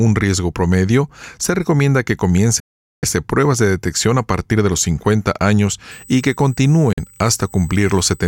un riesgo promedio, se recomienda que comiencen hacerse pruebas de detección a partir de los 50 años y que continúen hasta cumplir los